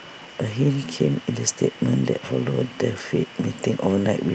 A hint came in the statement that followed the fed meeting overnight which